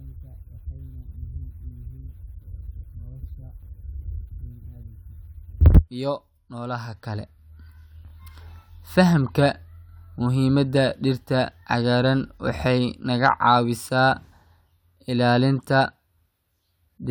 cawineyaa, iyo nolaha kale fahamka muhiimaada cagaran waxee naga cawisaa ilalinta